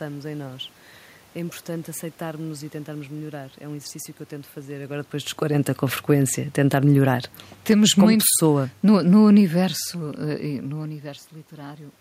em nós é importante aceitarmos-nos e tentarmos melhorar. É um exercício que eu tento fazer agora, depois dos 40, com frequência, tentar melhorar. Temos Como muito. pessoa. No, no, universo, eh, no universo literário,